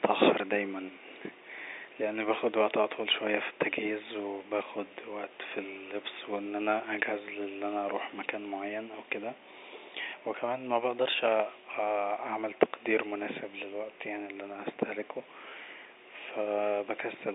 متاخر دايما لاني باخد وقت اطول شوية في التجهيز وباخد وقت في اللبس واني أنا اجهز لأن أنا اروح مكان معين وكده وكمان مبقدرش اعمل تقدير مناسب للوقت يعني اللي انا هستهلكه ف بكسل